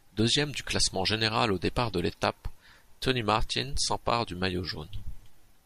Deuxième du classement général au départ de l'étape, Tony Martin s'empare du maillot jaune.